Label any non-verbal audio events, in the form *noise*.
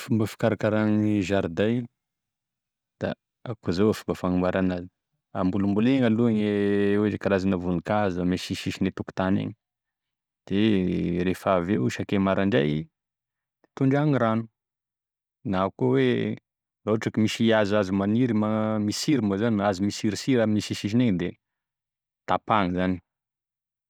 fomba fikarakaragny i zariday, da akoizao e fomba fanamboarany enazy ,hambolombolegny aloha gne karazan'e voninkazo ame sisisisin'e tokotany egny de rehefa avy eo isak'e marandray tondrahagny rano na koa hoe raha ohatra ka misy hazohazo maniry ma- *hesitation* misiry moa zany na hazo misirisiry ame sisisiny egny da tapagny zany